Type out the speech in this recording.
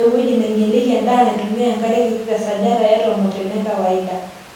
ewueji neing'ilieki edaa naitumia enkare kiti te sajata e tomon tene kawaida